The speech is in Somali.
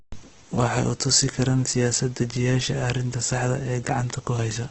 Waxay u tusi karaan siyaasad-dejiyeyaasha arrinta saxda ah ee gacanta ku haysa.